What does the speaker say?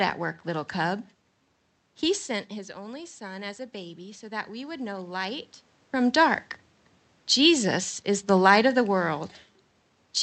at work, little Cub. He sent his only son as a baby so that we would know light from dark. Jesus is the light of the world.